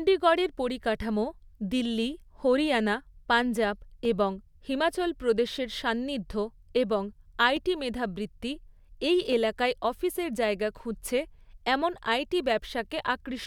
চণ্ডীগড়ের পরিকাঠামো, দিল্লি, হরিয়ানা, পঞ্জাব এবং হিমাচল প্রদেশের সান্নিধ্য এবং আই.টি মেধাবৃত্তি, এই এলাকায় অফিসের জায়গা খুঁজছে এমন আই.টি ব্যবসাকে আকৃষ্ট